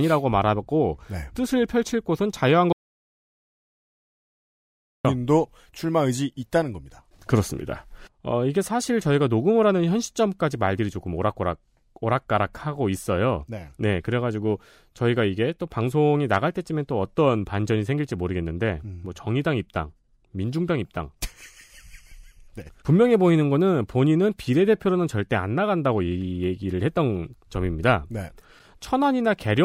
아니라고 말하고 네. 뜻을 펼칠 곳은 자유한국당이라고 본인도 출마 의지 있다는 겁니다. 그렇습니다. 어, 이게 사실 저희가 녹음을 하는 현 시점까지 말들이 조금 오락오락 오락가락하고 있어요. 네. 네, 그래가지고 저희가 이게 또 방송이 나갈 때쯤엔 또 어떤 반전이 생길지 모르겠는데 음. 뭐 정의당 입당, 민중당 입당 네. 분명해 보이는 거는 본인은 비례대표로는 절대 안 나간다고 얘기를 했던 점입니다. 네. 천안이나 계룡으로